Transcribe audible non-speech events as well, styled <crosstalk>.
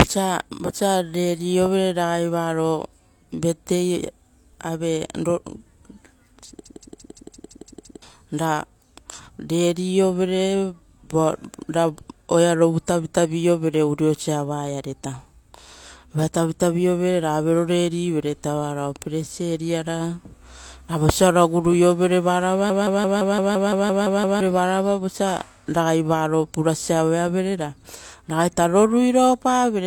Vosa, vosa <hesitation> reariovere vatatopa iovere ragai varo kavaupa vutaia ave ra reri vatapoiovere, voa, ra oearavu tavitaviovere uriosa vaiareita voea tavitavi overe ra avero rerivere vatatapoivereita varao pereseriara vateara, ra vosa ora guruiovere varava, varava vosa ragai varo purasa aveavere ra, ragaita roruiraopavere